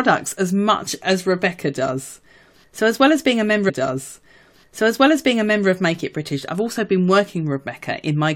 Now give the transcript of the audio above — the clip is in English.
products as much as Rebecca does. So, as well as being a member of Make It British, I've also been working with Rebecca in my